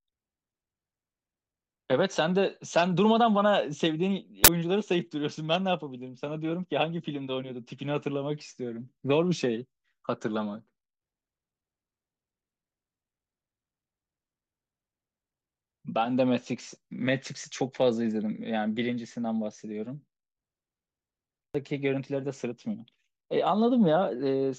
evet sen de sen durmadan bana sevdiğin oyuncuları sayıp duruyorsun. Ben ne yapabilirim? Sana diyorum ki hangi filmde oynuyordu? Tipini hatırlamak istiyorum. Zor bir şey hatırlamak. Ben de Matrix, Matrix'i çok fazla izledim. Yani birincisinden bahsediyorum. Zamanındaki görüntüleri de sırıtmıyor. E, anladım ya. E,